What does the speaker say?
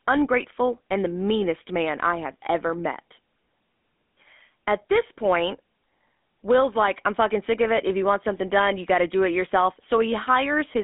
ungrateful and the meanest man I have ever met. At this point, Will's like, I'm fucking sick of it. If you want something done, you got to do it yourself. So he hires his